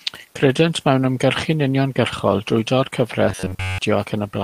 Credent mewn ymgyrchu'n uniongyrchol, drwy dor-cyfraith, ymprydio ac yn y